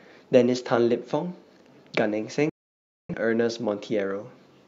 Dennis Tan Lip Fong Gan Eng Seng Ernest Monteiro